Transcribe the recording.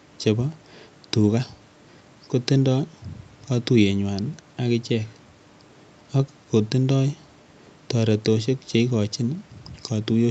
chebo tuga kotindoi katuyengwany akichek ak kotindoi taretoshek cheikochin